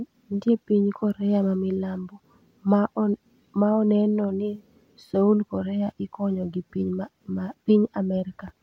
ntie piny Korea ma milambo maoneno ni Seoul Korea ikonyo gi piny amerika